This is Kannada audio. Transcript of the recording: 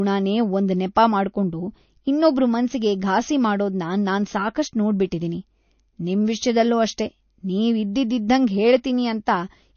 ಗುಣನೇ ಒಂದ್‌ ನೆಪ ಮಾಡ್ಕೊಂಡು ಇನ್ನೊಬ್ರ್‌ ಮನ್ಸಿಗೆ ಘಾಸಿ ಮಾಡೋದ್ನ ನಾನ್‌ ಸಾಕಷ್ಟ್‌ ನೋಡ್ಬಿಟಿದೀನಿ, ನಿಮ್‌ ವಿಷ್ಯದಲ್ಲೂ ಅಷ್ಟೇ.. ನೀವು ಇದ್ದಿದ್ ಇದ್ದಂಗೆ ಹೇಳ್ತೀನಿ ಅಂತ